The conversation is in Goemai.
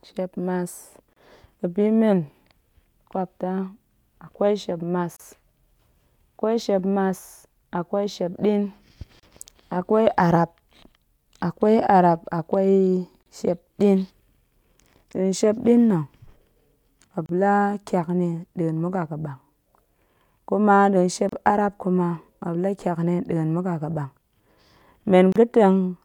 Shiepmas ga̱bi men ƙwapnda akwei shiepmas, akwei shiepɗian, akwei arap, akwei arap, akwei shiepɗian, nɗa̱a̱n shiepɗian nna̱, muop la kyak ni nɗa̱a̱n muk a ga̱ɓang, kuma nɗa̱a̱n shiep arap kuma muop la kyak ni nɗa̱a̱n muk a ga̱ɓang, teng